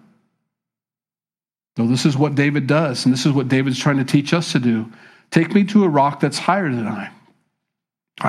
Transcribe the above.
No, this is what David does, and this is what David's trying to teach us to do. Take me to a rock that's higher than I. I